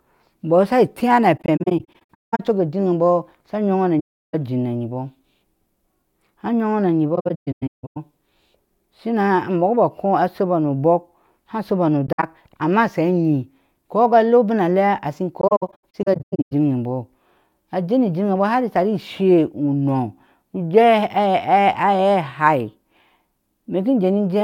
Imbɔɔ she tege na peme, amma cok win embɔɔ sha yuŋu na ha yunu na abibɔɔ shina a mukbɔɔ a kɔɔ a shebɔɔ nɔ obɔɔ haa sho bɔɔ nɔ odak amaasha anyi koga lea ubm a lea a shi inkɔɔ shga jin win embɔɔ ajim iŋin embɔɔ har i teri isɛ́ɛ́ uno we ahai ime ki je ni jee